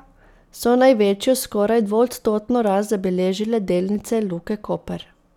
so največjo, skoraj dvoodstotno rast zabeležile delnice Luke Koper.